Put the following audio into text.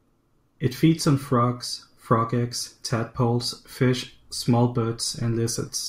It feeds on frogs, frog eggs, tadpoles, fish, small birds and lizards.